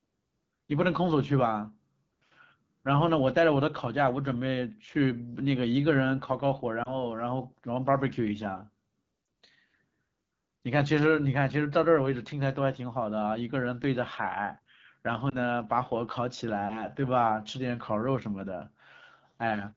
你不能空手去吧。然后呢，我带着我的烤架，我准备去那个一个人烤烤火，然后然后然后 barbecue 一下。你看，其实你看，其实到这儿为止听起来都还挺好的啊，一个人对着海，然后呢把火烤起来，对吧？吃点烤肉什么的。哎，